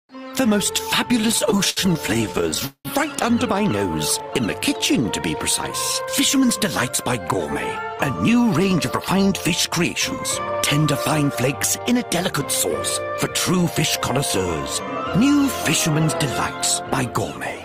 The most fabulous ocean flavours right under my nose, in the kitchen to be precise. Fisherman's Delights by Gourmet, a new range of refined fish creations. Tender fine flakes in a delicate sauce for true fish connoisseurs. New Fisherman's Delights by Gourmet.